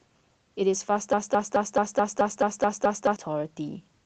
it is faster Authority